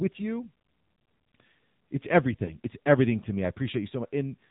with you, it's everything. It's everything to me. I appreciate you so much. And,